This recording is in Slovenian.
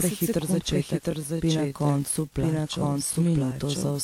sekund prehiter začetek bi na koncu plačal z minuto